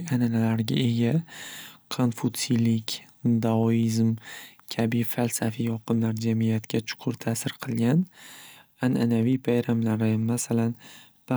an'analarga ega konfutsiylik kabi falsafiy oqimlar jamiyatga chuqur ta'sir qilgan an'anaviy bayramlari masalan